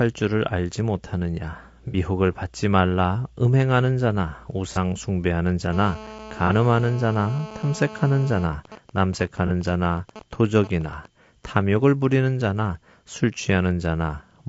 줄을 알지 못하느냐 미혹을 받지 말라 음행하는 자나 우상 숭배하는 자나 간음하는 자나 탐색하는 자나 남색하는 자나 도적이나 탐욕을 부리는 자나 술 취하는 자나